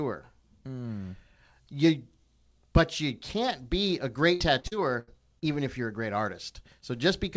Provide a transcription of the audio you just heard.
Mm. You, but you can't be a great tattooer even if you're a great artist. So just because